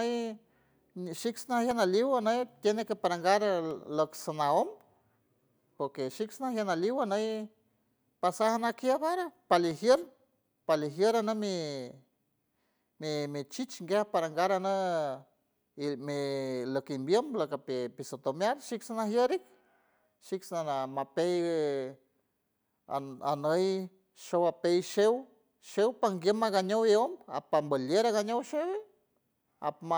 anay nishixtiend nayalium noliet tiene que parangare loc sojnaon poque shixna jianeligua niay pasana queabara palijier palijiere nomi mi mi chij parangara na elmi lokimbier lokipi pisotomiar shix sonajiarmil shixsomiar mapeyre am amey showapeurj sheu sheu pojambier magañeu guioun apamboliere agañiere sheu apma